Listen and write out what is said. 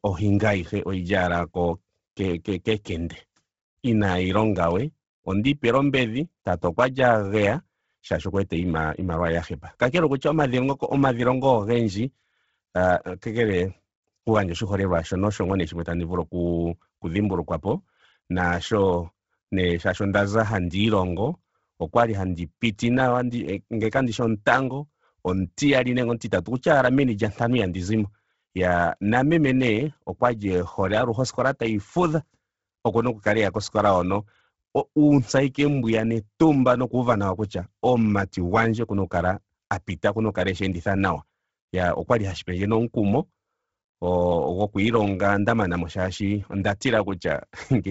ohinga ayihe oyili ashike ko- ke- kekende. Inaayi longa we. Onda ipele ombedhi. tate okwali a geya molwaashoka oku wete kutya iimaliwa ye ya hepa. Kakele okutya omadhilongo ogendji aah kakele okugandja oshiholelwa shimwe shono osho ngaa tandi vulu oku dhimbulukwa po. naasho nee molwaashoka ondaza handi ilongo okwali handi piti nawa he- ngele kandishi omutango. omutiyali nenge omutitatu. okutya ashike meni lya ntano ihandi zimo. Iyaa na meme nee okwali e hole aluhe oskola tayi fudha. okuna oku kala eya koskola hwiya. uutsa ashike netumba nokuuva nawa kutya omumati gwandje okuna oku kala a pita. okuna oku kala eshi enditha nawa. Iyaa okwali nee hashi pendje omukumo oo- goku ilonga nda manamo molwaashoka onda tila kutya ngele